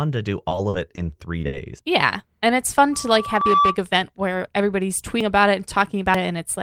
to do all of it in three days. Yeah. And it's fun to like have be a big event where everybody's tweeting about it and talking about it. And it's